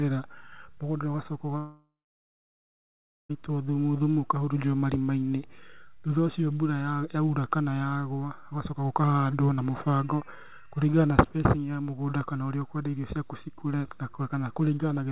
mũgũnda ũgacoka ũgaitwo thumu, thumu ũkahurunjwo marima-inĩ, thutha ũcio mbura yaura kana yagwa, gũgacoka gũkahandwo na mũbango, kũringana na spacing ya mũgũnda kana ũrĩa ũkwenda irio ciaku cikũre kana kũringana na